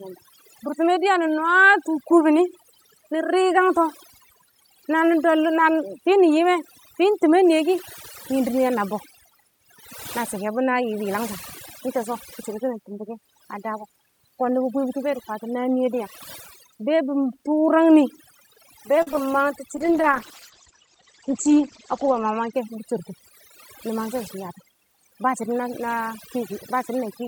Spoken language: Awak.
yamba, dʊrtɪmɛ dɪya nɪ nwatɔ kubini nɪ rɪkangtɔ, na nɪ dɔldɔ fɪɪn tɪmɛn nɪyɛ kɪ, nɪɪn dɪrr nɪyɛ a nabbɔ na na yɪbɔ yɪlangshank, ɪng tɛshɔ, ɪng shɪdɔ kɪnɪ tɪmtɔ kɛ a dabɔ kɔn nɪbɔ bwɪbɪtɔ bɛ dɪ fatɔ naan nɪyɛ, dɪya bɛ dɪ tʊrangnɪ, bɛ dɪ mangtɔ shɪdɔn da ɪng shɪ a kɔ ba mang mangɛ kɛ ɪng shɪ yatɪn ba shɪdɔ na na kɛ kɪ, ba shɪdɔ na kɛkɛ